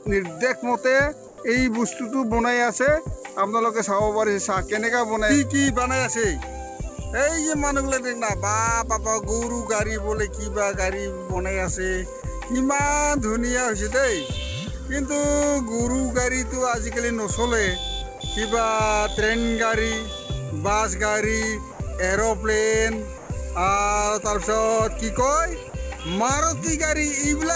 নিৰ্দেশ মতে এই বস্তুটো বনাই আছে আপোনালোকে চাব পাৰিছে চাহ কেনেকৈ বনাই কি কি বনাই আছে এই যে মানুহগিলাক না বা পাপা গৰু গাড়ী বোলে কিবা গাড়ী বনাই আছে কিমান ধুনীয়া হৈছে দেই কিন্তু গৰু গাড়ীটো আজিকালি নচলে কিবা ট্ৰেইন গাড়ী বাছ গাড়ী এৰ'প্লেন আৰু তাৰপিছত কি কয় মাৰুতি গাড়ী এইবিলাকহে